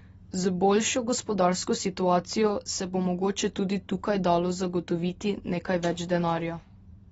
Z boljšo gospodarsko situacijo se bo mogoče tudi tukaj dalo zagotoviti nekaj več denarja.